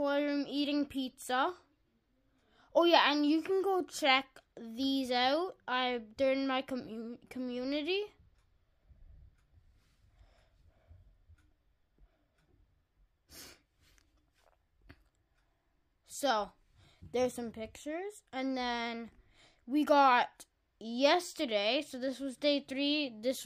toy room eating pizza. Oh yeah, and you can go check these out. I they my community. So, there's some pictures, and then we got yesterday. So this was day three. This